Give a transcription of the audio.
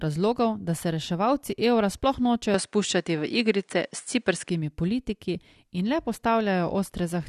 razlogov, da se reševalci evra sploh nočejo spuščati v igrice s ciprskimi politiki in le postavljajo ostre